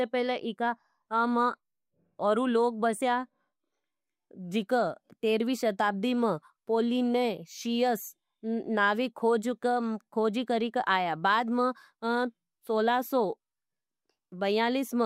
पहले एक अम औरू लोग बसया जि का तेरहवी शताब्दी मं पोलीने शीयस नावी खोजी करीक आया। बाद मं सोलासो बैयालिस